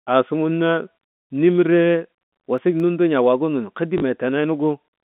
aasuŋun nimiree wasik nindin̰an waagunun hedimee teneenu